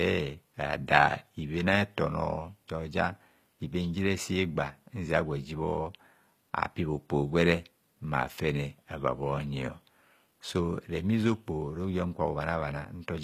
egbeh ada ibhen a'etor nor gwo ja ibhen jire si gba nzia gwo ajibho apip okpoho gwere bhafene ava bhonyio so remiza okpoho ora uya kwo obhana bhana ntoja